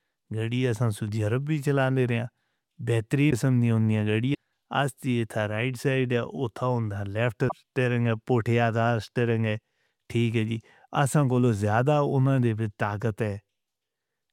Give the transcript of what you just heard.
گھڑیاں سدی اَرب وی چلا لیندے رہے نیں۔ بہترین نال نہیں، اُنّیاں گھڑیاں اج سی، ایہہ سی رائیٹ سائیڈ اے، اوتھے اُوندھ لیفٹ اے، ٹھیک اے جی۔ اساں کولوں زیادہ اُنہاں نوں تانکدے